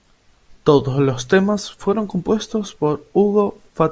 Todos los temas fueron compuestos por Hugo